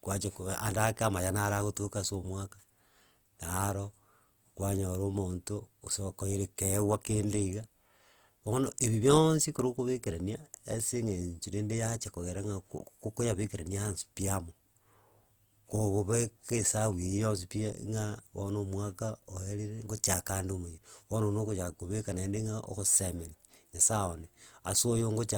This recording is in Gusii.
kwacha ko ande ake amaya naro agotoka ase omwaka, naaro, kwanyora omonto gose okoeire keewa kende iga, bono ebi bionsi ekero okobakerania ase eng'encho rende yachakogera ng'a koo kokoyabekerania aonsi pi amo, kogobeka esabu eywo yonsi pi ng'a bono omwaka oerire ngochakande omoyia, bono oywo na ogochaka kobeka naende ng'a ogosemeri nyasaye one ase oyo ngochaka.